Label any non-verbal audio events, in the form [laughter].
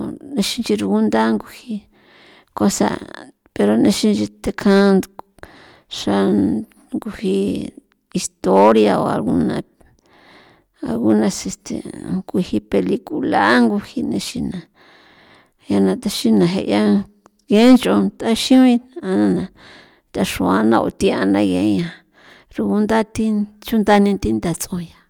nixin nchi rugunda ngujin cosa pero nixin nchi tekjan xra ngujii historia o alguna alguna seste nguji pelicula nguji nixina je' na taxina je' 'ia nk'e nch'on taxiun a na na nthaxuana othiana yeña xrugunda thi, [noise] chunda ni thi ndats'on ya.